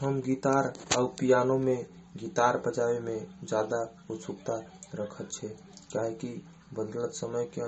हम गितार और पियानों में गितार बजावे में ज़्यादा। उसकता रखते हैं क्या है कि बदलत समय के।